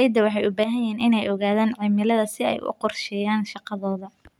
waxay u baahan yihiin inay ogaadaan cimilada si ay u qorsheeyaan shaqadooda.